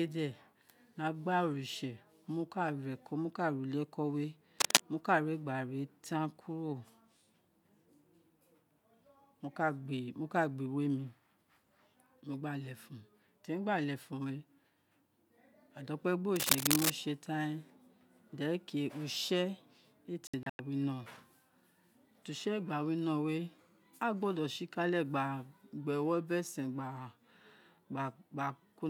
de ni agbara oritse mo ka ré uli ako wé gba ré tan kuro mo ka gba iwe nu mo kaletun itémi gba lefuu we a da okpe gbe oritse gin mo se tán ren derékéé use éè té da wino ti use éè gba wino wé agbodo sikàle gba gba ẹwọ biri esẹ gba ko